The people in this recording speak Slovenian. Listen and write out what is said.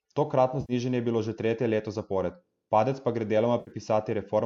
Tokratno znižanje je bilo že tretje leto zapored, padec pa gre deloma pripisati reformam